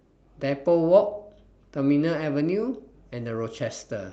Depot Walk Terminal Avenue and The Rochester